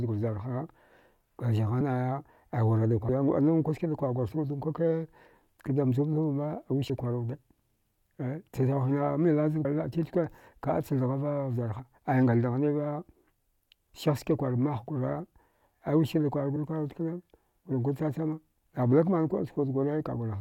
vjarha ga zigha naya aywurada kwarwi wuda ngua. an nasankwada kwargursawud kada mchumcha vama wiskada kwar wuda chsau hina milnan zan kwari laɗ titkwe kacha thgava vjarha aya nga thaghniva sihskikwar mahgura aya wiskada kwarguri kwar wud kna gurankwa chachama, nahblak mani kuɗ chkawud gure kagurnah